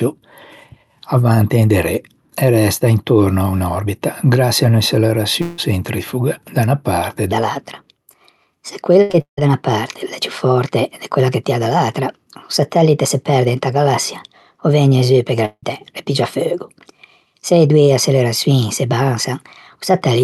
avanti e inderê e resta intorno a unn'òrbita graçie a unn'açeleraçion centrifoga da unna parte e da l'atra. Se quella che da unna parte l'é ciù fòrte de quella che tia da l'atra, o satellite se perde inta galassia ò vëgne zu pe gravitæ e piggia feugo. Se e doî açeleraçioin se bassan o satellite o